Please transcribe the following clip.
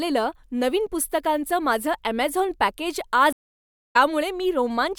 असलेलं नवीन पुस्तकांचं माझं ॲमेझॉन पॅकेज आज त्यामुळे मी रोमांचित